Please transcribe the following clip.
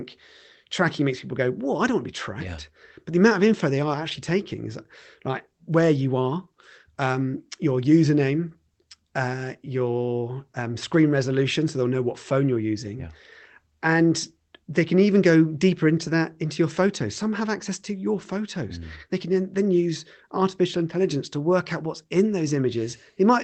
tracking makes people go, whoa, I don't want to be tracked. Yeah. But the amount of info they are actually taking is like where you are, um, your username, uh, your um, screen resolution, so they'll know what phone you're using. Yeah. And they can even go deeper into that, into your photos. Some have access to your photos. Mm. They can then use artificial intelligence to work out what's in those images. They might